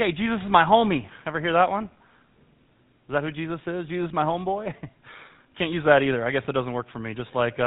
hey, Jesus is my homie. Ever hear that one? Is that who Jesus is? Jesus is my homeboy? Can't use that either. I guess that doesn't work for me, just like